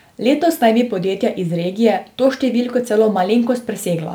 Letos naj bi podjetja iz regije to številko celo malenkost presegla.